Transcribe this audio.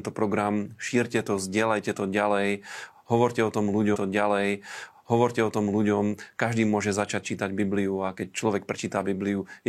tento program, šírte to, zdieľajte to ďalej, hovorte o tom ľuďom, každý môže začať čítať Bibliu a keď človek prečíta Bibliu,